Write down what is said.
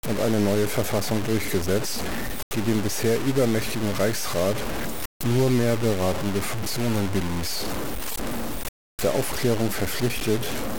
und eine neue Verfassung durchgesetzt, die dem bisher übermächtigen Reichsrat nur mehr beratende Funktionen beließ. Der Aufklärung verpflichtet,